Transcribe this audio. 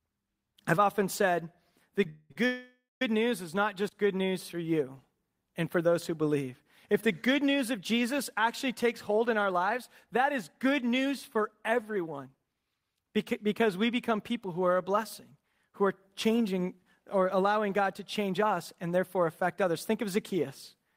I've often said the good news is not just good news for you and for those who believe. If the good news of Jesus actually takes hold in our lives, that is good news for everyone because we become people who are a blessing who are changing or allowing God to change us and therefore affect others. Think of Zacchaeus.